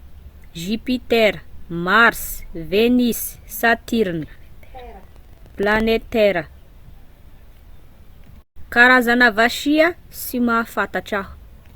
jupiter, mars, venus, saturne, planete terra, karazana vasia sy mahafantatry aho.